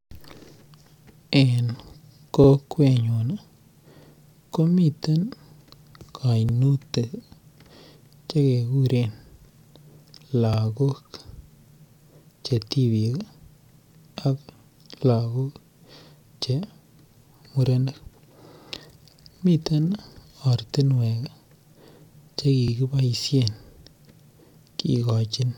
En kokwenyun komiten kainutik che keguren lagok che tibik ak lagok che murenik. Miten ortinwek che kikiboisien kigochin